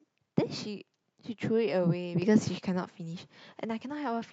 then she she throw it away because she cannot finish and I cannot help her